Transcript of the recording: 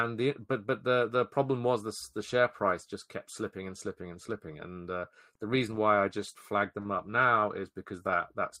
And the but but the the problem was the the share price just kept slipping and slipping and slipping. And uh, the reason why I just flagged them up now is because that that